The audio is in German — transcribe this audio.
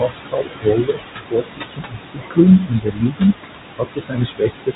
Pascal Rollers sportlichen Entwicklung in der Jugend hatte seine Schwester